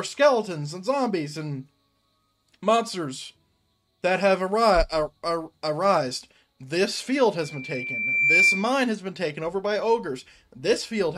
skeletons and zombies and monsters that have arisen. Ar- ar- arised. This field has been taken. This mine has been taken over by ogres. This field